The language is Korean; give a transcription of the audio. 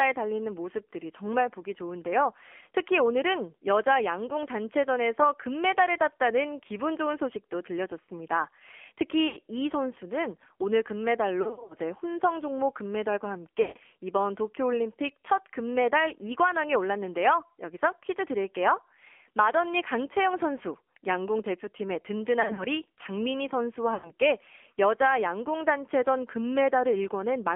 다해 달리는 모습들이 정말 보기 좋은데요. 특히 오늘은 여자 양궁 단체전에서 금메달을 땄다는 기분 좋은 소식도 들려줬습니다 특히 이 선수는 오늘 금메달로 어제 혼성 종목 금메달과 함께 이번 도쿄올림픽 첫 금메달 2관왕에 올랐는데요. 여기서 퀴즈 드릴게요. 맏언니 강채영 선수 양궁 대표팀의 든든한 허리 장민희 선수와 함께 여자 양궁 단체전 금메달을 일궈낸